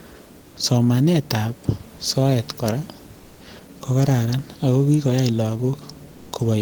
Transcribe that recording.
somanetab soet koraa ko kararan ako kigoyay logok ko